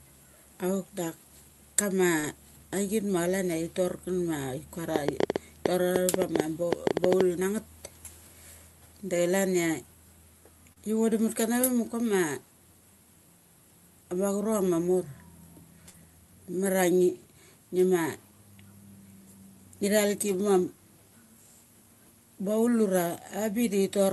Auk dak kama agit machalan ia thi tor ngeth ma thi kuara thi tor atha va ma baul na ngeth, da chalania ngi ngi vodum mat ka na kama bagruang ma mor. Mamar ia ngi. ngi ma ngi thal gima baul ura abik da ngi tor